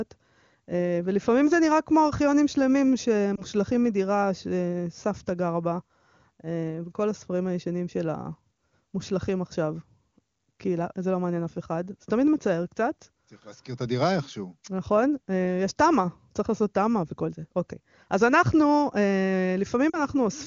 אה, ולפעמים זה נראה כמו ארכיונים שלמים שמושלכים מדירה שסבתא גרה בה, וכל אה, הספרים הישנים שלה מושלכים עכשיו. כי לא, זה לא מעניין אף אחד. זה תמיד מצער קצת. צריך להשכיר את הדירה איכשהו. נכון. אה, יש תמ"א, צריך לעשות תמ"א וכל זה. אוקיי. אז אנחנו, לפעמים אנחנו אוספים